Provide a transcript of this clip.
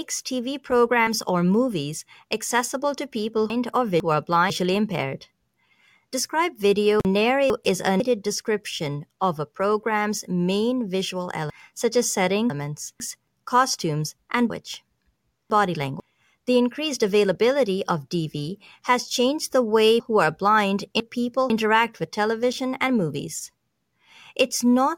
TV programs or movies accessible to people who are blind or visually impaired. Describe video is a narrated description of a program's main visual elements, such as settings, costumes, and body language the increased availability of DV has changed the way people who are blind interact with television and movies. It's not